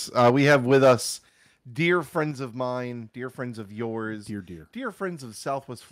uh, we have with us dear friends of mine, dear friends of yours, Dear, dear. dear friends of Southwest